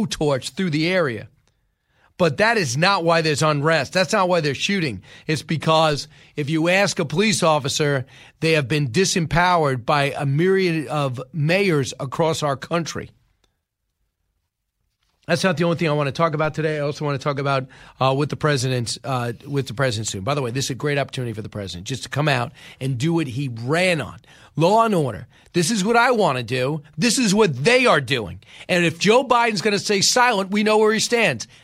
blowtorch through the area. But that is not why there's unrest. That's not why they're shooting. It's because if you ask a police officer, they have been disempowered by a myriad of mayors across our country that's not the only thing I want to talk about today. I also want to talk about uh, with the president, uh, with the president soon. By the way, this is a great opportunity for the president just to come out and do what he ran on: law and order. This is what I want to do. This is what they are doing. And if Joe Biden's going to stay silent, we know where he stands.